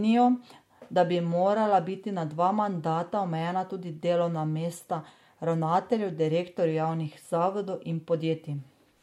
menijo, da bi morala biti na dva mandata omejena tudi delovna mesta ravnateljev, direktorjev javnih zavodov in podjetij.